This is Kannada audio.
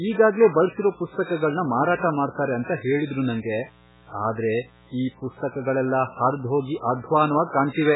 ಈಗಾಗ್ಲೇ ಬಳ್ಸಿರೋ ಪುಸ್ತಕಗಳ್ನ ಮಾರಾಟ ಮಾಡ್ತಾರೆ ಅಂತ ಹೇಳಿದ್ರು ನಂಗೆ, ಆದ್ರೆ ಈ ಪುಸ್ತಕಗಳೆಲ್ಲ ಹರ್ದ್ಹೋಗಿ ಅಧ್ವಾನ್ವಾಗ್ ಕಾಣ್ತಿವೆ.